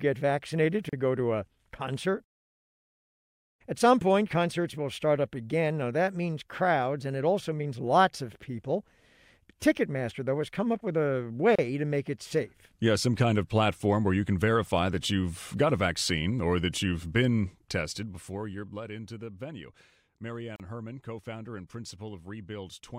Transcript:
get vaccinated to go to a concert? At some point, concerts will start up again. Now, that means crowds, and it also means lots of people. Ticketmaster, though, has come up with a way to make it safe. Yeah, some kind of platform where you can verify that you've got a vaccine or that you've been tested before you're let into the venue. Marianne Herman, co founder and principal of Rebuild